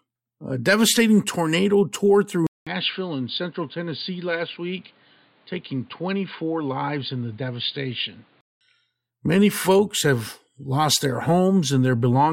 A devastating tornado tore through Nashville and central Tennessee last week, taking 24 lives in the devastation. Many folks have lost their homes and their